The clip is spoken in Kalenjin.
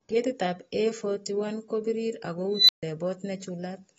Ketitab A41 ko birir ak kou telebot nechulat